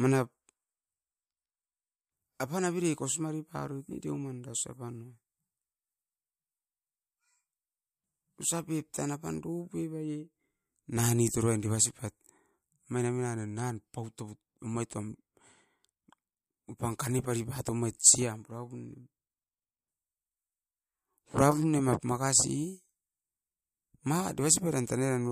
No apan kana ppari pat omain sian pura pune mait. Aine mini van